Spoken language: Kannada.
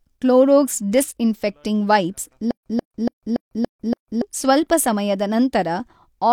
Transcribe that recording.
ಕ್ಲೋರೋಕ್ಸ್ ಡಿಸ್‌ಇನ್‌ಫೆ಼ಕ್ಟಿಂಗ್‌ ವೈಪ್ಸ್ ಸ್ವಲ್ಪ ಸಮಯದ ನಂತರ